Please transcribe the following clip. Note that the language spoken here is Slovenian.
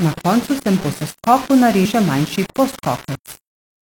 Na koncu sem po seskoku naredil še manjši poskokec.